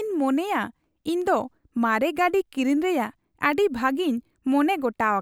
ᱢᱚᱱᱮᱭᱟ ᱤᱧ ᱫᱚ ᱢᱟᱨᱮ ᱜᱟᱹᱰᱤ ᱠᱤᱨᱤᱧ ᱨᱮᱭᱟᱜ ᱟᱹᱰᱤ ᱵᱷᱟᱜᱮᱧ ᱢᱚᱱᱮ ᱜᱚᱴᱟᱣᱟᱠᱟᱫᱟ